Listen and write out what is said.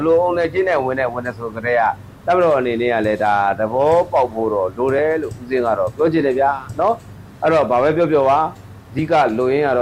လိုအောင်နေချင်းနဲ့ဝင်နေဝင်နေဆိုကြတဲ့ကတမတော်အနေနဲ့ကလည်းဒါသဘောပေါက်ဖို့တော့လိုတယ်လို့ဦးစင်းကတော့ပြောချင်တယ်ဗျာနော်အဲ့တော့ဘာပဲပြောပြောပါအဓိကလိုရင်းကတေ